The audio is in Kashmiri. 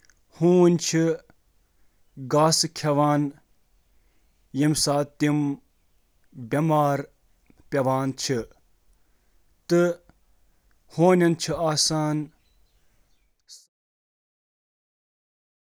جوان چھِ زٮ۪وان۔ تِم چھِ سمٲجی طور ہنرمند، ذہین، چست، خوشی تہٕ چنچل